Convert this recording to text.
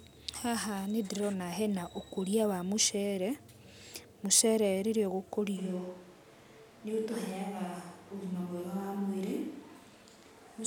Haha nĩndĩrona hena ũkũria wa mũcere, mũcere rĩrĩa ũgũkũrio nĩũtũhega ũgima mwega wa mwĩrĩ,